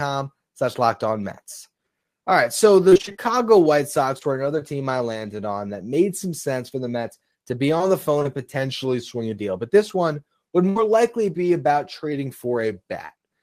slash locked on Mets. All right, so the Chicago White Sox were another team I landed on that made some sense for the Mets to be on the phone and potentially swing a deal. But this one would more likely be about trading for a bat.